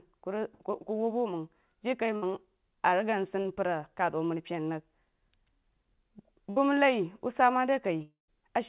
ku rig ku wun we məng dirikai məng asan mpər a kəd wuh amripen rig ham nai wu sa mare kai